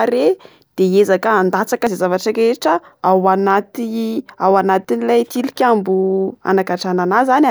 mahare, de hiezaka handatsaka izay zavatra rehetra ao anaty- ao anatin'ilay tilikambo anagadrana anà zany-